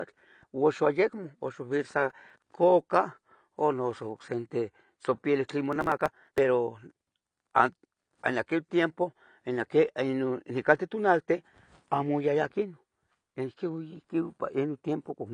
uan uxan yacmo axan uerza coca o noso ocseteh tzopelic monamaca. En aquel tiempo, necateh tonaltih amo oyayah ihquin, ihquin ipan inon tiempo